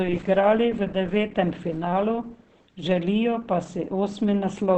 igrali v devetem finalu, želijo pa si osmi naslov.